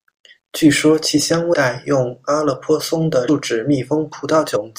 据说其香味代用阿勒颇松的树脂密封葡萄酒容